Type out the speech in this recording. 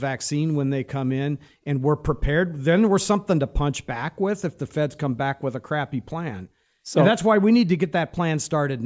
vaccine when they come in, and we're prepared, then we're something to punch back with if the feds come back with a crappy plan. So and that's why we need to get that plan started